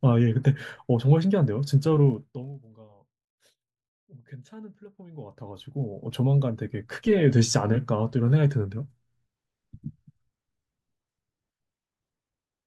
아, 예. 근데 어, 정말 신기한데요? 진짜로 너무 뭔가 어, 괜찮은 플랫폼인 것 같아가지고 어, 조만간 되게 크게 되시지 않을까 또 이런 생각이 드는데요.